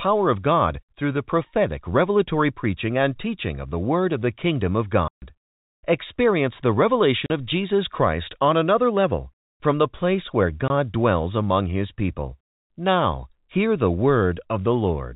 power of God through the prophetic revelatory preaching and teaching of the Word of the Kingdom of God. Experience the revelation of Jesus Christ on another level from the place where God dwells among His people. Now, hear the Word of the Lord.